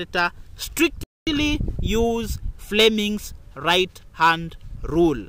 strictly use Fleming's right hand rule